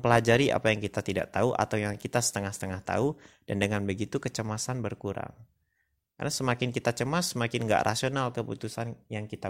mempelajari apa yang kita tidak tahu atau yang kita setengah-setengah tahu, dan dengan begitu kecemasan berkurang. Karena semakin kita cemas, semakin nggak rasional keputusan yang kita